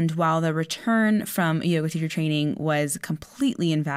while the return from yoga teacher training was completely